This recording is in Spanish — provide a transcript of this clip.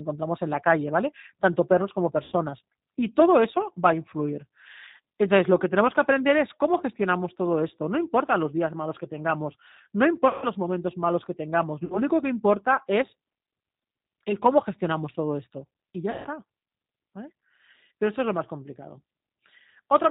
encontramos en la calle, ¿vale? Tanto perros como personas. Y todo eso va a influir. Entonces, lo que tenemos que aprender es cómo gestionamos todo esto. No importa los días malos que tengamos, no importa los momentos malos que tengamos, lo único que importa es el cómo gestionamos todo esto. Y ya está. ¿eh? Pero esto es lo más complicado. Otra